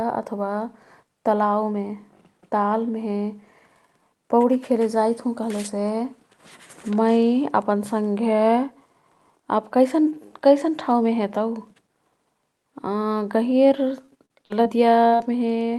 अथवा तलावमे, तालमेहे पौडी खेले जाईत् हुँ कह्लेसे मै संघे अब कैसन ठाउँमे है तौ गहीर लदियामेहे